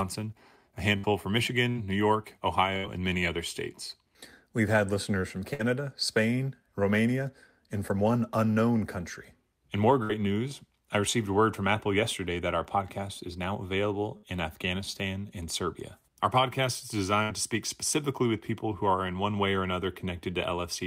Wisconsin, a handful from Michigan, New York, Ohio, and many other states. We've had listeners from Canada, Spain, Romania, and from one unknown country. And more great news, I received word from Apple yesterday that our podcast is now available in Afghanistan and Serbia. Our podcast is designed to speak specifically with people who are in one way or another connected to LFCD,